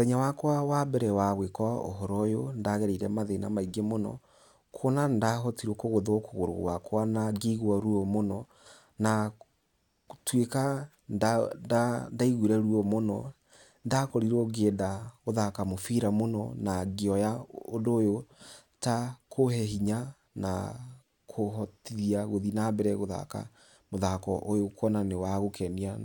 wakwa wa mbere wa gwĩka ũhoro ũyũ, nĩ ndagereire mathĩna maingĩ mũno, kuona nĩ ndahotire kũgũthwo kũgũrũ gwakwa na ngĩiguua ruo mũno, na gũtuĩka nĩ ndaiguire ruo mũno, nĩndakorirwo ngĩenda gũthaka mũbira mũno, na ngĩoya ũndũ ũyũ ta kũhe hinya na kũhotithia gũthiĩ na mbere gũthaka mũthako ũyũ kuona nĩ wa gũkenia